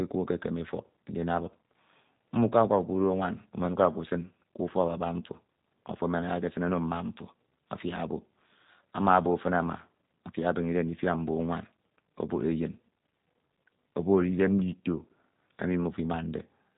eku ekekeme efọk ndin abup umukaka ukudo nwan umen uda ukusin k'ufọk baba mfo ọ afiak emen ada ekesin ono mma mfo afiak obok, ama obok fin ama, afiak ebeñe idem ndifiak mbok nwan obok eyin obok idem nditk emi mmafo imande